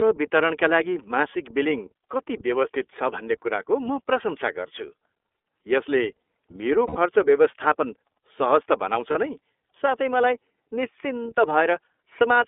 वितरणका लागि मासिक बिलिङ कति व्यवस्थित छ भन्ने कुराको म प्रशंसा गर्छु। यसले मेरो खर्च व्यवस्थापन सहज त बनाउँछ नै साथै मलाई निश्चिन्त भएर